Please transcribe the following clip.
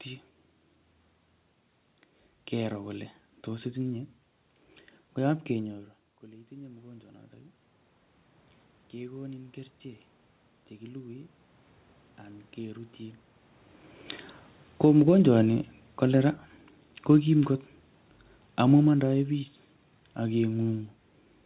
kero kole tos itinye? Ko yapkenyor kole itinye mogonjwat notok, kekonin kerichek che kilugui, anan kerutchin. Ko mogonjwat ni cholera, ko kim kot amu mondoe biich aking'ung'u.